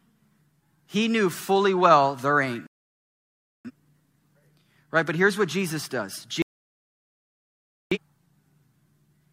He knew fully well there ain't Right? But here's what Jesus does